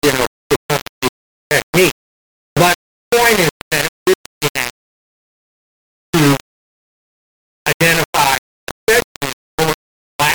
you know, with some of these techniques. But the point is, is that it wouldn't have been as easy to identify, especially if the bullet was